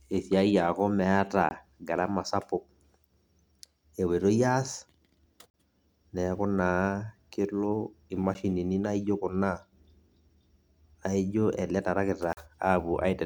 esiai aku meeta gharama sapuk epoitoi aas, neeku naa kelo imashinini naijo kuna, laijo ele tarakita apuo ai